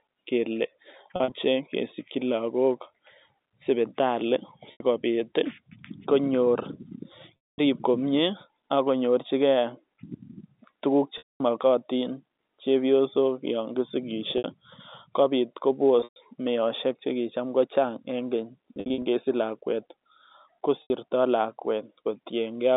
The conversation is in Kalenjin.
kele yoche kesiki lokok sipitali sikobit konyor kerib komie ak konyorchigee tukuk chemokoti chepyosok yon kisikisiek kobit kobos meosiek chekitam kochang en keny nekin kesich lakwet kosirto lakwet kotiyen gee